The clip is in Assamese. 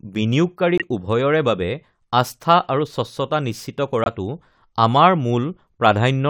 বিনিয়োগকাৰী উভয়ৰে বাবে আস্থা আৰু স্বচ্ছতা নিশ্চিত কৰাটো আমাৰ মূল প্ৰাধান্যৰ